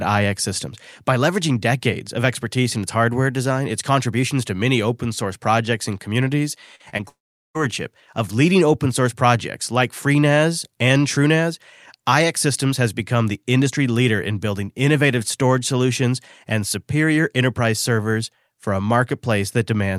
IX Systems. By leveraging decades of expertise in its hardware design, its contributions to many open source projects and communities, and stewardship of leading open source projects like FreeNAS and TrueNAS, IX Systems has become the industry leader in building innovative storage solutions and superior enterprise servers for a marketplace that demands